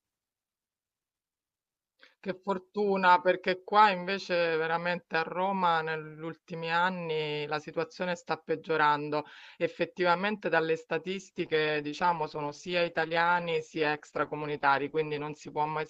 Che fortuna, perché qua invece veramente a Roma negli ultimi anni la situazione sta peggiorando. Effettivamente dalle statistiche, diciamo, sono sia italiani sia extracomunitari, quindi non si può mai